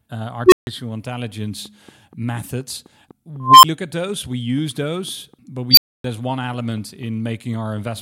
uh, artificial intelligence methods. We look at those, we use those, but we as one element in making our investment